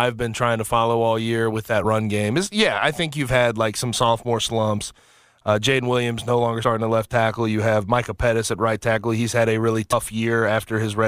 I've been trying to follow all year with that run game is yeah, I think you've had like some sophomore slumps. Uh, Jaden Williams no longer starting at left tackle. You have Micah Pettus at right tackle. He's had a really tough year after his